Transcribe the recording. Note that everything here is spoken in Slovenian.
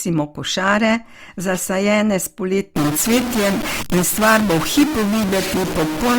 košare, zasajene s poletnim cvetjem, in stvar bo v hipu videti popolnoma